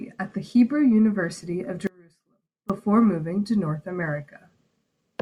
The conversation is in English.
at the Hebrew University of before moving to North America.